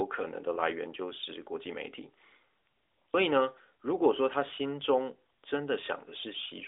可能的来源就是国际媒体。所以呢，如果说他心中真的想的是习